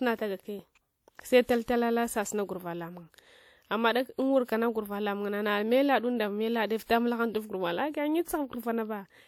dasunata gake sel altala lasasuna gurva lamung amma dakan unwurkana gurva lamungna nameladunda melade vita mamulahan daf gurva lamung agayun na awift sagha gurvanabe